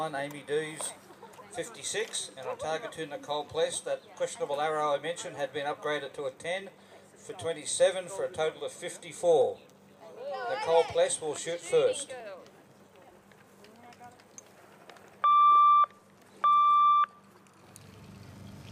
one, Aimee Deaves 56, and on target two, Nicole Pless, that questionable arrow I mentioned had been upgraded to a 10 for 27 for a total of 54. Nicole Pless will shoot first.